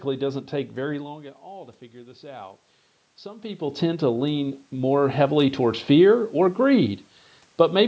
doesn't take very long at all to figure this out. Some people tend to lean more heavily towards fear or greed. But maybe